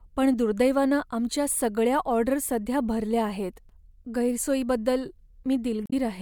पण दुर्दैवानं आमच्या सगळ्या ऑर्डर सध्या भरल्या आहेत. गैरसोयीबद्दल मी दिलगीर आहे.